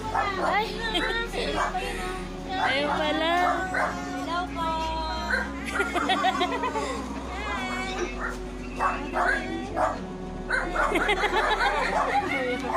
mo na. Ay. Ayun pala. Hello po. Hi. Hello po.